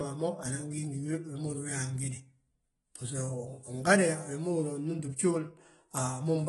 mo anan gíni wil wi ma húri wee wa angédi. Biso win gade, a wi ma húri yaa win númti bjóol a mo